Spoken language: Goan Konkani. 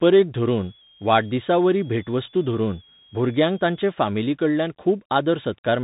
धरून, वाडदिसा वरी भेटवस्तू धरून, भुरग्यांक तांचे फामिली कडल्यान खूब आदर सत्कार